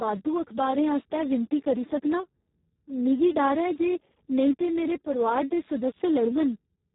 बाद्धू अखबारें आस्तै विनती करी सकनां? मिगी डर ऐ जे नेईं ते मेरे परोआर दे सदस्य लड़ङन।